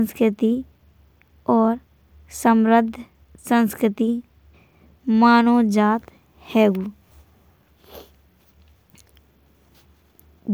संस्कृति। और समृद्ध संस्कृती मानो जात हैंगो।